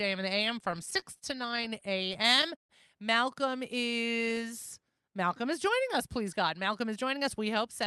JM in the AM from 6 to 9 a.m. Malcolm is. Malcolm is joining us, please God. Malcolm is joining us, we hope,